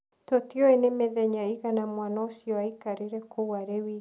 Tũtiũĩ nĩ mĩthenya ĩigana mwana ũcio aikarire kũu arĩ wiki.